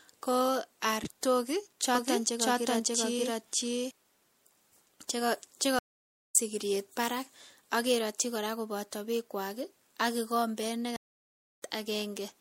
ko artok ii choton che sigiriet barak ak kerotyi kora koboto beekwak ii ak kikombet ne akenge,